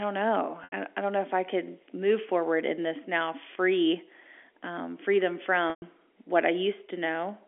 don't know. I, I don't know if I could move forward in this now free, um, freedom from what I used to know.